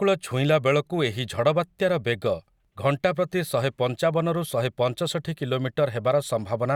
ଛୁଇଁଲା ବେଳକୁ ଏହି ଝଡ଼ବାତ୍ୟାର ବେଗ ଘଣ୍ଟା ପ୍ରତି ଶହେପଞ୍ଚାବନ ରୁ ଶହେପଞ୍ଚଷଠି କିଲୋମିଟର୍ ହେବାର ସମ୍ଭାବନା